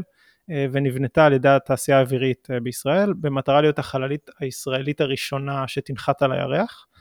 ונבנתה על ידי התעשייה האווירית בישראל, במטרה להיות החללית הישראלית הראשונה שתנחת על הירח,